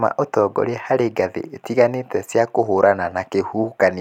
ma ũtongoria harĩ ngathĩ itiganĩte cia kũhũrana na kĩhuhũkanio